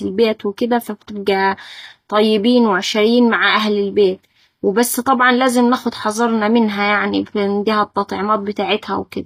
البيت وكدا فبتبقا طيبين وعشريين مع أهل البيت و بس طبعا لازم ناخد حذرنا منها يعني وديها التطعيمات بتاعتها وكدا